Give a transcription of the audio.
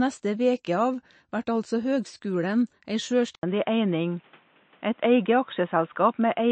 neste veke av vert altså høgskulen ei sjølvstendig eining, eit eige aksjeselskap med